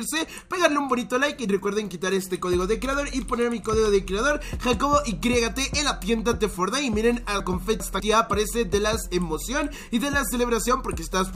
pegarle un bonito like Y recuerden quitar este código de creador y poner mi código de creador Jacobo y en la tienda de Fortnite Y miren, hasta confeti aparece de las emoción Y de la celebración porque estás